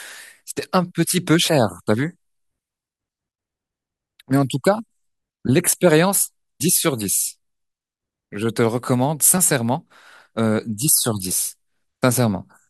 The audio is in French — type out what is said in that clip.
c'était un petit peu cher, t'as vu? Mais en tout cas, l'expérience 10 sur 10. Je te le recommande sincèrement, euh, 10 sur dix Sincèrement.